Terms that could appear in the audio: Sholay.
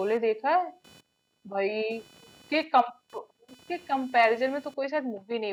शोले देखा है भाई उसके कम उसके कंपैरिजन में तो कोई शायद मूवी नहीं